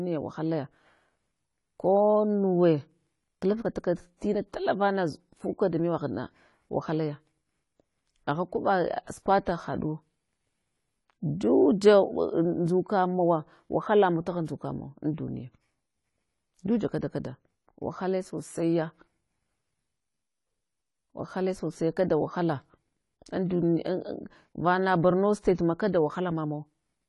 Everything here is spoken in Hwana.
wahalaya, ko nuwe, klafta tina tala van zu fuka da mavaghna wahalaya, agha kwaɓa sukwata haɗuwo, juja ndzuka mawa wahala mawa taghan ndzukamun taghan ndzuka mun an duniya, juja kada kada, wahale sosaiya, walalai sosaiya kada wahala anduniya an an vaghana borno state makada wahala mamawa,